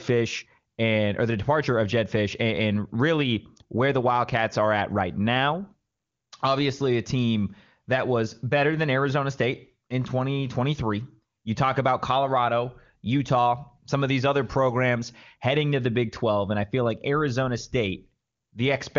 Fisch and or the departure of Jedd Fisch and, and really where the Wildcats are at right now. Obviously, a team that was better than Arizona State in 2023. You talk about Colorado, Utah, some of these other programs heading to the Big 12. And I feel like Arizona State the